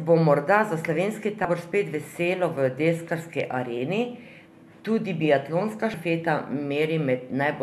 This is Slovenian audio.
bo morda za slovenski tabor spet veselo v deskarski areni, tudi biatlonska štafeta meri med